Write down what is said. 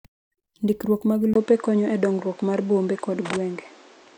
Ndikruok mar lope konyo e dongruok mar bombe kod gwenge.